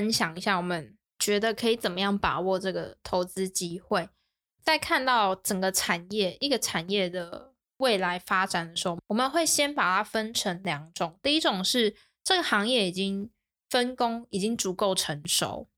享一下我们。觉得可以怎么样把握这个投资机会？在看到整个产业一个产业的未来发展的时候，我们会先把它分成两种。第一种是这个行业已经分工已经足够成熟，